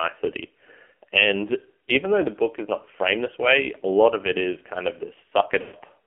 nicety, and even though the book is not framed this way, a lot of it is kind of this suck it up